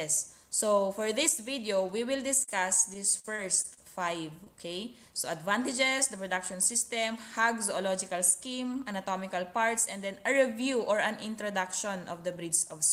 ages. So for this video, we will discuss these first five, okay? So advantages, the production system, hag zoological scheme, anatomical parts, and then a review or an introduction of the breeds of